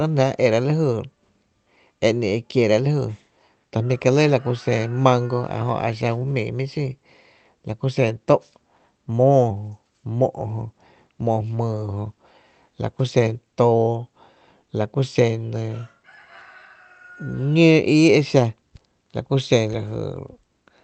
jnáá’ e e ráá’ lajy e ‘ni e kierá’ ta jmí’ kie’ lɇ la ku xen mango a exa ju jmíi jmí’ xin, la ku xen tó’, móó, mo’, mo’ jmyy jö, la ku xen too, la ku xen nɇɇ ñóó ii e xa, la kuxen la